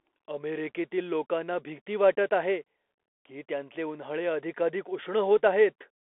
अमेरिकेतील लोकांना भीती वाटत आहे की त्यांचे उन्हाळे अधिकाधिक उष्ण होत आहेत.